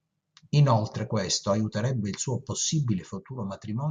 Inoltre questo aiuterebbe il suo possibile futuro matrimonio